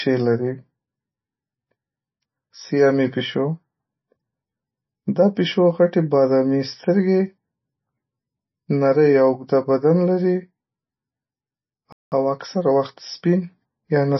لري .سیامی پیشو: دا پیشو غټی بادامي سترګي، نرۍ او اوږده بدن لري او اکثره وخت سپین یا